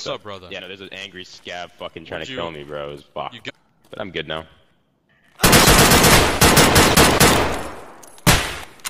up, brother? Yeah, no, there's an angry scav fucking trying Would to you... kill me, bro. was fuck. You get But I'm good now.